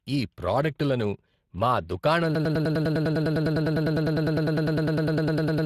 ఈ ప్రాడక్టులను మా దుకాణంలో నాకు